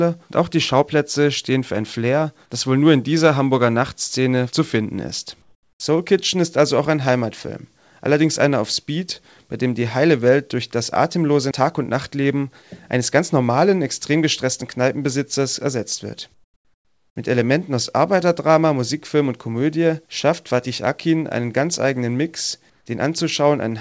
und auch die Schauplätze stehen für ein Flair, das wohl nur in dieser Hamburger Nachtszene zu finden ist. Soul Kitchen ist also auch ein Heimatfilm. Allerdings einer auf Speed, bei dem die heile Welt durch das atemlose Tag- und Nachtleben eines ganz normalen, extrem gestressten Kneipenbesitzers ersetzt wird. Mit Elementen aus Arbeiterdrama, Musikfilm und Komödie schafft Fatih Akin einen ganz eigenen Mix, den anzuschauen einen